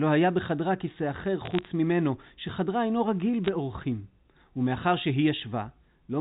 היה בחדרה כיסא אחר חוץ ממנו, שחדרה אינו רגיל באורחים. ומאחר שהיא ישבה, לא